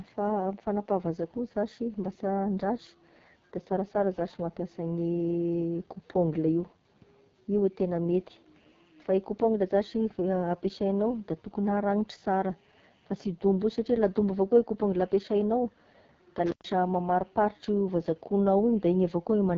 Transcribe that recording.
fanafa- fagnapaha vaza-koho zashy mba sy handratra, de sarasara zashy mampiasa gne coupe ongle io, io e tena mety, fa e coupe ongle zashy f- ampiasaigna de tokony haragnitry sara fa sy dombo io, satria la dombo avao koa e coupe ongle ampesainao, de lasa mamariparitry io vazan-kohonao igny, da igny avao koa